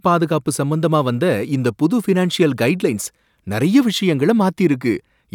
பாதுகாப்பு சம்பந்தமா வந்த இந்த புது ஃபினான்ஷியல் கைட்லைன்ஸ் நிறைய விஷயங்கள மாத்திருக்கு,